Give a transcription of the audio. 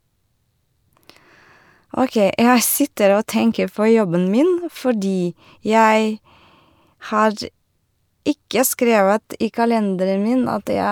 OK, jeg sitter og tenker på jobben min fordi jeg har ikke skrevet i kalenderen min at